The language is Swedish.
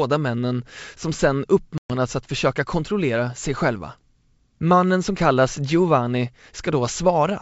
båda männen som sedan uppmanats att försöka kontrollera sig själva. Mannen som kallas Giovanni ska då ha svarat,